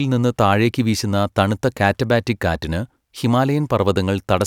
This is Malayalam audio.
നിന്ന് താഴേക്കു വീശുന്ന തണുത്ത കാറ്റബാറ്റിക് കാറ്റിന് ഹിമാലയൻ പർവതങ്ങൾ